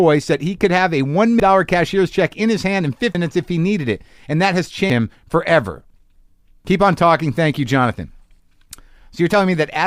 voice that he could have a $1 million cashier's check in his hand in 15 minutes if he needed it. And that has changed him forever. Keep on talking. Thank you, Jonathan. So you're telling me that